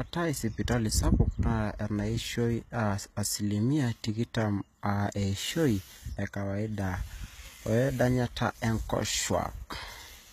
esipitali sapuk naa eneishoi aa asilimia tikitam aa eishoi ekawaida oedanyata oonkoshuuaak